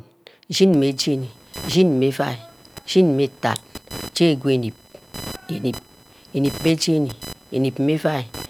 shin meh jeni, shin mmeh iuai, shin mmeh itat, jegu-nip, inip- inip meh jeni, inip meh iuai,